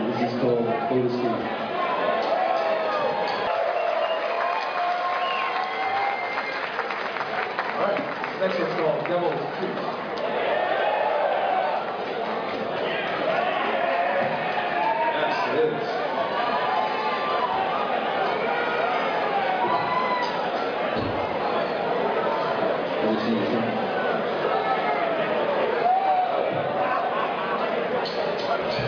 This is called Otis